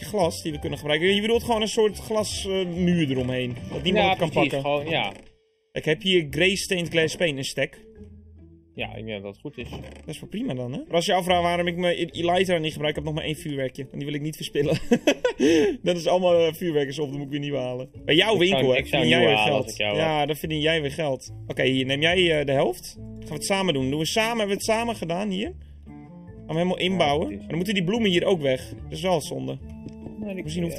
glas die we kunnen gebruiken. Je bedoelt gewoon een soort glasmuur eh, uh, eromheen. Dat niemand ja, het kan precies, pakken. Gewoon, ja, Ik heb hier grey stained glass paint in stack. Ja, ik denk dat dat goed is. Dat is wel prima dan, hè? Maar als je afvraagt waarom ik mijn Elytra niet gebruik, ik heb nog maar één vuurwerkje. En die wil ik niet verspillen. dat is allemaal eh, vuurwerkers op, dan moet ik weer niet halen. Bij jouw ik winkel, hè? jij weer geld. Ja, dan verdien jij weer geld. Oké, hier, neem jij eh, de helft. gaan we het samen doen. Doen we samen, hebben we het samen gedaan hier? Gaan we helemaal inbouwen. maar dan moeten die bloemen hier ook weg. Dat is wel zonde. Nou, Misschien hoeft